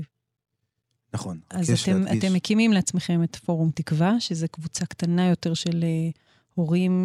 נכון. אז אתם, אתם מקימים לעצמכם את פורום תקווה, שזה קבוצה קטנה יותר של אה, הורים